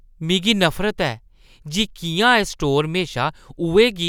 मिगी नफरत ऐ जे किʼयां एह् स्टोर म्हेशा उʼऐ